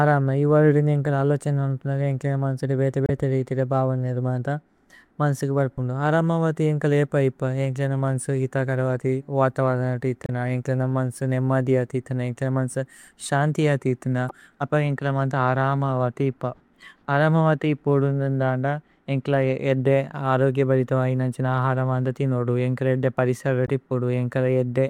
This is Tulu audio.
ആരമ ഇ ഉവ്വരേദിനി ഏന്കല അല്ലോഛനു। അനുപ്നഗ ഏന്കല മന്സുദേ ബേതേ ബേതേ। രേഇഥിര ഭവന് നിരുമത മന്സുകേ। വര്പുന്ദു ആരമ വതി ഏന്കല ഏപ ഇപ്പ। ഏന്കല മന്സു ഹിതകദ വതി വതവദന। തീതന ഏന്കല മന്സു നേമദിഅ തീതന। ഏന്കല മന്സു ശന്തിയ തീതന അപ്പ। ഏന്കല മന്തു ആരമ വതി ഇപ്പ ആരമ। വതി ഇപ്പു ഓദുന്ദന്ദ। ഏന്കല ഏദ്ദേ അരോഗ്യ ബരിഥ വയിനന്ഛന। ആരമ വതി നോദു ഏന്കല ഏദ്ദേ പരിസര। തീപോദ് ഏന്കല ഏദ്ദേ